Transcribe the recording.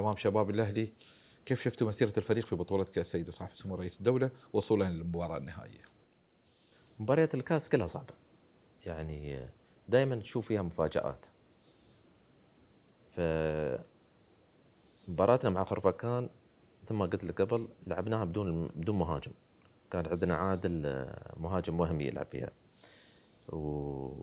أمام شباب الأهلي كيف شفتوا مسيرة الفريق في بطولة كأس سيدة صاحب سمو رئيس الدولة وصولا للمباراة النهائية مباريات الكاس كلها صعبة يعني دائما تشوف فيها مفاجآت ف مباراتنا مع خرفكان مثل ما قلت لك قبل لعبناها بدون بدون مهاجم كان عندنا عادل آه، مهاجم وهمي يلعب فيها